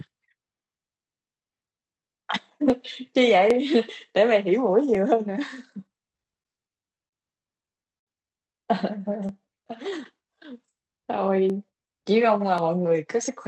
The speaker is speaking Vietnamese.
chứ vậy để mày hiểu mũi nhiều hơn nữa thôi chỉ mong là mọi người có sức